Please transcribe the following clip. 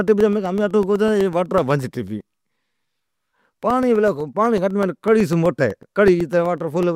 اترا پندھ نا بیجی جکو مین موری ٹپین۔ ھمین مین کیلی ٹپین لا واٹر۔ واتر پلا